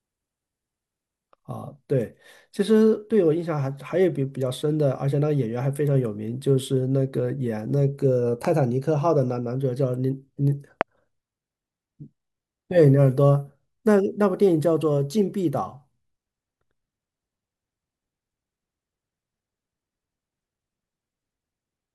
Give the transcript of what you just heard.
啊，对，其实对我印象还还有比比较深的，而且那个演员还非常有名，就是那个演那个《泰坦尼克号》的男男主角叫尼尼，对，尼尔多。那那部电影叫做《禁闭岛》。